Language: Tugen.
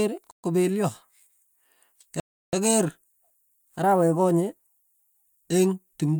ko peliot, kiakeer arawe konye eng' tumti.